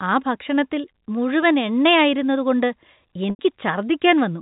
ആ ഭക്ഷണത്തിൽ മുഴുവൻ എണ്ണയായിരുന്നതുകൊണ്ട് എനിക്ക് ഛര്‍ദ്ദിക്കാന്‍ വന്നു.